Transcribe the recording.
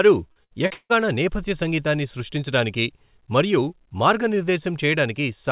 వారు యక్షగాన నేపథ్య సంగీతాన్ని సృష్టించడానికి మరియు మార్గనిర్దేశం చేయడానికి